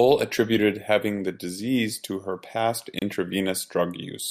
Cole attributed having the disease to her past intravenous drug use.